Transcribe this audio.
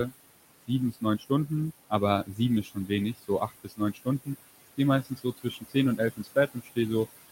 sieben bis neun Stunden, aber sieben ist schon wenig, so acht bis neun Stunden. Ich gehe meistens so zwischen zehn und elf ins Bett und stehe so